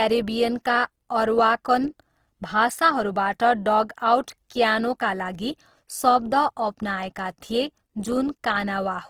क्यारिबियनका Arawakan भाषाहरूबाट dugout क्यानोका लागि शब्द अपनाएका थिए जुन कानावा